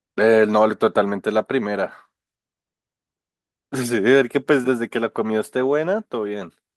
Eh, no, totalmente la primera. Sí, ver que pues desde que la comida esté buena, todo bien.